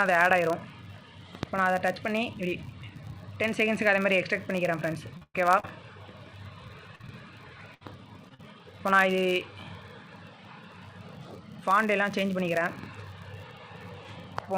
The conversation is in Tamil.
அது ஆட் ஆயிரும் இப்போ நான் அதை டச் பண்ணி இப்படி டென் செகண்ட்ஸுக்கு அதே மாதிரி எக்ஸ்ட்ராக்ட் பண்ணிக்கிறேன் ஃப்ரெண்ட்ஸ் ஓகேவா இப்போ நான் இது ஃபாண்ட் எல்லாம் சேஞ்ச் பண்ணிக்கிறேன் இப்போது